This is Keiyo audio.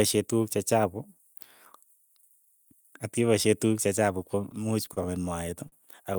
tukuk che chapu, atkipaishe tukuk che chapu kwam imuuch kwamin moet, ako